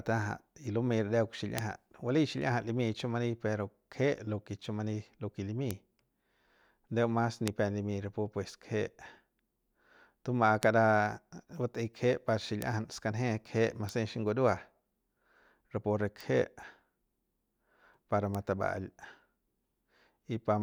malatajat y lumey ra ndeuk re xil'iajat baly xil'iajat limy chiu mani pero kje lo ke chiu many lo ke limy ndeu mas nipem limy rapu pues kje tuma kara a batꞌei kje par xil'iajan skanje kje masix ngurua rapu re kje para mataba'al y pa